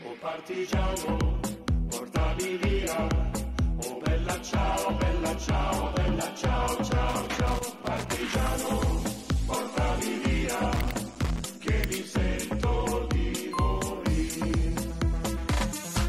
O partigiano, portami via. Oh bella ciao, bella ciao, bella ciao.